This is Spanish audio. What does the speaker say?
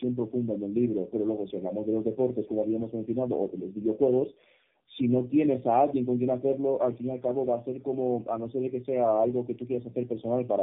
profunda en el libro. Pero luego, si hablamos de los deportes, como habíamos mencionado, o de los videojuegos, si no tienes a alguien con quien hacerlo, al fin y al cabo va a ser como, a no ser de que sea algo que tú quieras hacer personal para,